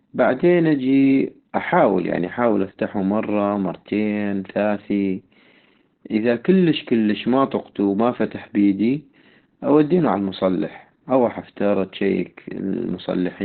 -بعدين اجي احاول يعني احاول افتحو، مرة مرتين ثاثي - اذا كلش كلش ما طقتو، ما فتح بيدي، اودينو عالمصلح، اغوح افتر اجيك المصلحين